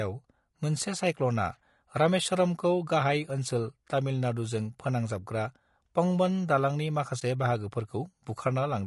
मोनसे साइक्ल'ना रामेश्वरमखौ गाहाय ओनसोल तामिलनाडुजों फोनांजाबग्रा पंबन दालांनि माखासे बाहागोफोरखौ बुखारना